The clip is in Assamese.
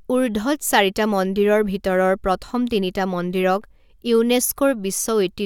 ঊৰ্ধ্বত চাৰিটা মন্দিৰৰ ভিতৰৰ প্ৰথম তিনিটা মন্দিৰক ইউনেস্কোৰ বিশ্ব